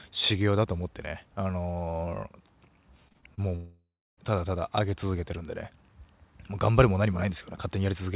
修行だと思ってね、あのー、もうただただ上げ続けてるんでねもう頑張るも何もないんですけどね勝手にやり続け